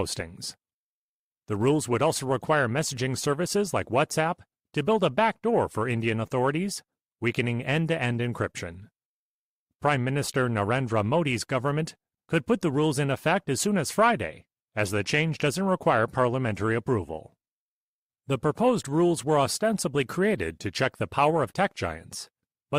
postings. The rules would also require messaging services like WhatsApp to build a backdoor for Indian authorities, weakening end to end encryption. Prime Minister Narendra Modi's government could put the rules in effect as soon as Friday, as the change doesn't require parliamentary approval. The proposed rules were ostensibly created to check the power of tech giants but